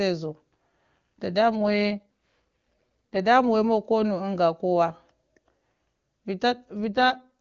sai zo dadanmban dadanmban mogo ko mai anga kowa vita vita